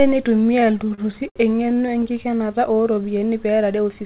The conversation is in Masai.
neitumia iltururi eng'eno enkikenata oo ropiyiani pee eerare